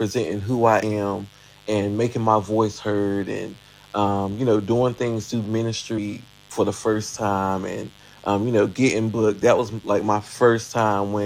presenting who I am and making my voice heard and um, you know doing things through ministry for the first time and um, you know getting booked that was like my first time when